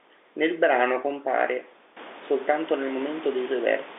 Nel brano compare, soltanto nel momento dei suoi versi,